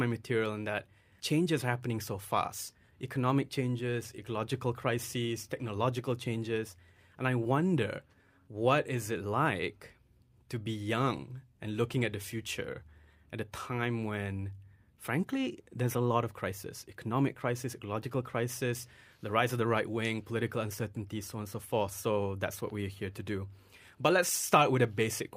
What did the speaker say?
my material, and that change is happening so fast economic changes, ecological crises, technological changes. And I wonder what is it like to be young and looking at the future at a time when frankly, there's a lot of crisis economic crisis, ecological crisis, the rise of the right wing, political uncertainty, so on and so forth. So that's what we're here to do. But let's start with a basic